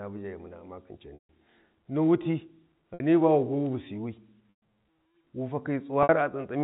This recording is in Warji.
buja ghi muna umma khin cani ni wuta Ghani bawu bhiwi wu busiw wu fakhi tsuwari a tsamtsamiti